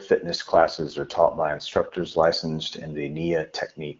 fitness classes are taught by instructors licensed in the Nia Technique.